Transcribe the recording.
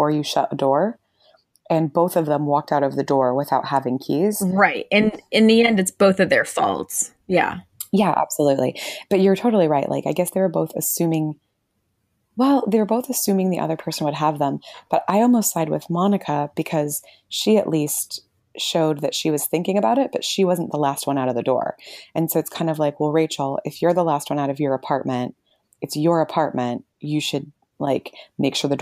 you shut a door and both of them walked out of the door without having keys. Right. And in the end, it's both of their faults. Yeah. Yeah, absolutely. But you're totally right. Like, I guess they were both assuming, well, they were both assuming the other person would have them. But I almost side with Monica because she at least showed that she was thinking about it, but she wasn't the last one out of the door. And so it's kind of like, well, Rachel, if you're the last one out of your apartment, it's your apartment. You should like make sure the